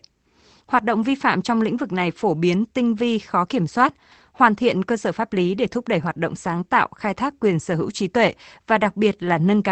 Hoạt động vi phạm trong lĩnh vực này phổ biến, tinh vi, khó kiểm soát, hoàn thiện cơ sở pháp lý để thúc đẩy hoạt động sáng tạo, khai thác quyền sở hữu trí tuệ và đặc biệt là nâng cao